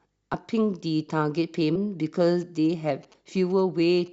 upping the target payments because they have fewer ways